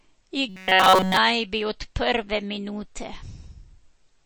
Igral naj bi od prve minute.